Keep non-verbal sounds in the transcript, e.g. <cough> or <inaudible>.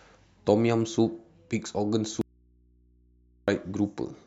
<noise> Tom Yam Soup Pig'S Organ Soup Fried Grouper